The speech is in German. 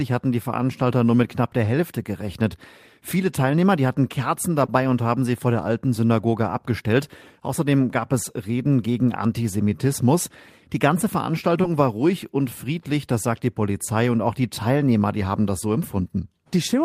hatten die Veranstalter nur mit knapp der Hälfte gerechnet. Viele Teilnehmer, die hatten Kerzen dabei und haben sie vor der alten Synagoge abgestellt. Außerdem gab es Reden gegen Antisemitismus. Die ganze Veranstaltung war ruhig und friedlich, das sagt die Polizei und auch die Teilnehmer, die haben das so empfunden. Die Stimmung